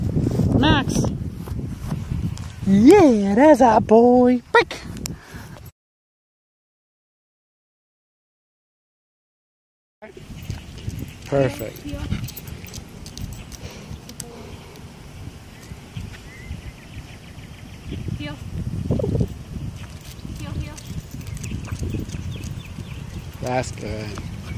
Max. Yeah, that's our boy. Break. Perfect. That's good.